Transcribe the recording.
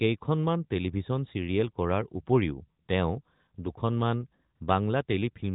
কেইখনমান television serial কৰাৰ উপৰিও তেওঁ দুখনমান বাংলা টেলি-ফিল্মও